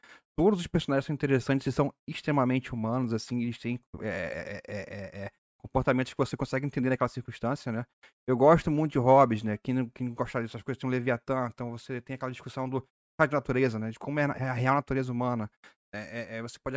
Todos os personagens são interessantes e são extremamente humanos, assim, eles têm é, é, é, comportamentos que você consegue entender naquela circunstância, né? Eu gosto muito de hobbies, né? Quem não, quem não gosta dessas coisas tem um Leviatã, então você tem aquela discussão do de natureza, né? De como é a real natureza humana. É, é, você pode